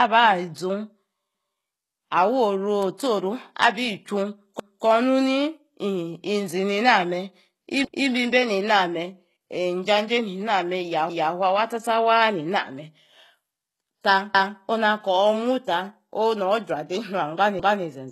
abi zung wa woro otsoru abi chung kor nu ni inzi nina me imbim beni na me injajei ni na me tankoor mue ta onor jua dei nung angba ininze